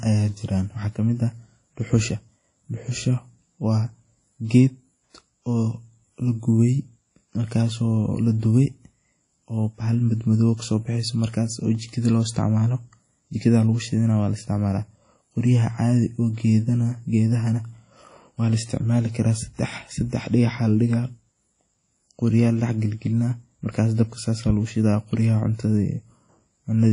ayaa jiran waxaa kamid ah duhusha. Duhusha waa geed oo lagubay markaso ladube oo bahalo madmadow ayaa kasobexeso markas oo jikada loo isticmalo , jikada lagushidana oo waa laisticmalaa. Qoryaha adhi oo gedaa, gedhahana waa la isticmali karaa sedex dagaha laa digaa qoryaa la deh galgalina marka dabka sas aa lagu shidaa qoryaha cunadha